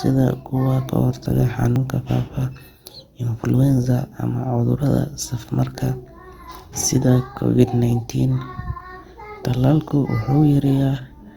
sida kuwa ka hortaga xanuunka faafa ee influenza ama cudurrada safmarka sida COVID-ninteen. Tallaalku wuxuu yareeyaa